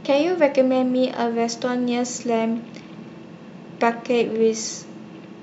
Can YOU recommend Me A Restaurant near Slim Barracks Rise